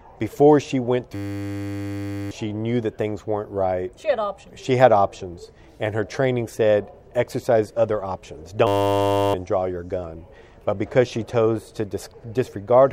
before she went through she knew that things weren't right. She had options. She had options. And her training said, exercise other options. Don't and draw your gun. But because she chose to dis disregard